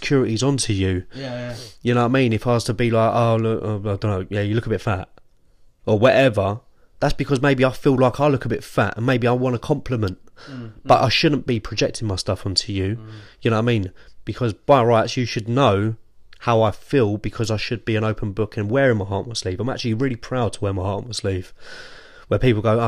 insecurities onto you. Yeah. yeah. You know what I mean? If I was to be like, oh, look, oh, I don't know, yeah, you look a bit fat, or whatever that's because maybe I feel like I look a bit fat and maybe I want a compliment. Mm. But I shouldn't be projecting my stuff onto you. Mm. You know what I mean? Because by rights, you should know how I feel because I should be an open book and wearing my heart on my sleeve. I'm actually really proud to wear my heart on my sleeve. Where people go, oh,